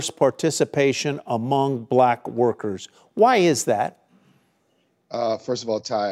participation among black workers. Why is that? Uh, first of all, Ty,